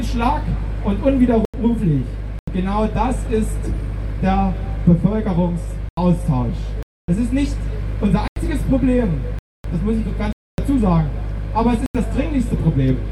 Schlag und unwiderruflich. Und genau das ist der Bevölkerungsaustausch. Es ist nicht unser einziges Problem. Das muss ich ganz dazu sagen aber es ist das dringlichste Problem.